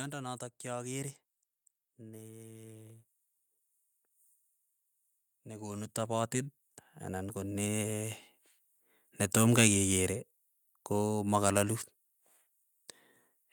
tyondo notok kyokere ne nekonu tapatet anan ko ne ne tomkai kekere ko makalalut,